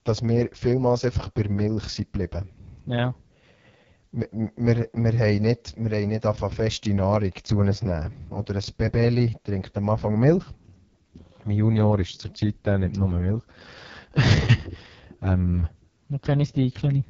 dass wir vielmals einfach bei Milch sind geblieben. Ja. Wir, wir, wir haben nicht, wir haben nicht einfach feste Nahrung zu uns nehmen. Oder ein Bebeli trinkt am Anfang Milch. Mein Junior ist Zeit, der nimmt nur Milch. ähm, noch keine Steikle nicht.